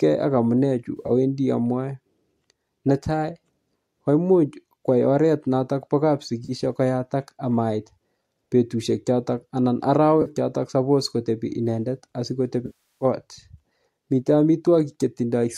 ak amunee chu awendi amwae. Netai, koimuch kwai oret notok bo kapsikis koyatak amait betusiek chotok anan arawek chotok suppose kotebi inendet asikotebe kot. Mitei amitwogik che tindoi